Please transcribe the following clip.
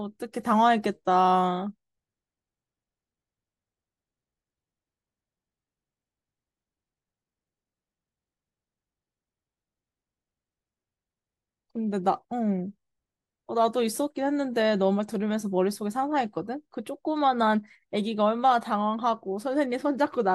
어떻게 당황했겠다. 근데 나, 응. 어, 나도 있었긴 했는데 너 말 들으면서 머릿속에 상상했거든? 그 조그만한 아기가 얼마나 당황하고 선생님 손잡고